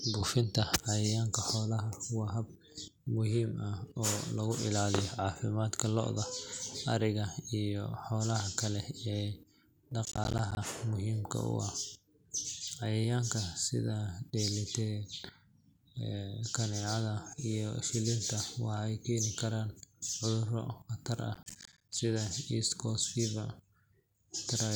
Buufinta cayayaanka xoolaha waa hab muhiim ah oo lagu ilaaliyo caafimaadka lo’da, ariga, iyo xoolaha kale ee dhaqaalaha muhiimka u ah. Cayayaanka sida dhillinta, kaneecada iyo shilinta waxay keeni karaan cudurro khatar ah sida East Coast Fever,